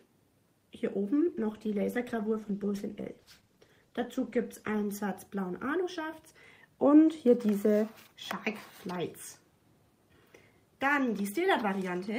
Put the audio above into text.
hier oben noch die Lasergravur von Bulls L. Dazu gibt es einen Satz blauen Aluschafts und hier diese Shark Flights. Dann die Steelert-Variante.